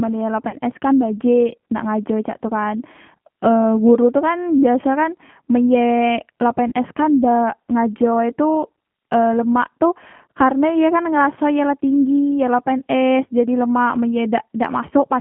men ye la pns kan bajik nak ngajo e cak tu kan e guru tu kan biaso kan men ye la pns kan dak ngajo e tu e lemak tu karne ye kan ngeraso ye la tinggi ye la pns jadi lemak men ye dak dak masok